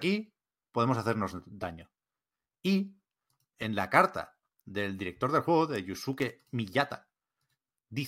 aquí, podemos hacernos daño. Y en la carta del director del juego, de Yusuke Miyata, dice,